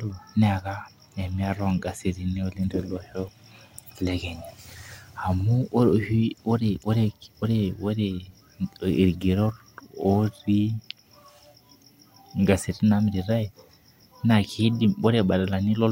naa enemirata oo gasetini oleng tolosho le kenya. amj ore oshi ore ilkigerot otii, ngasetini naamiritae na kidim ore badala nilo